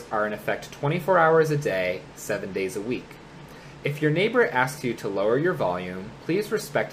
are in effect 24 hours a day, 7 days a week. If your neighbor asks you to lower your volume, please respect